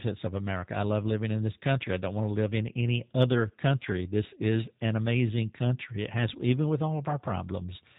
benefits of America. I love living in this country. I don't want to live in any other country. This is an amazing country. It has, even with all of our problems,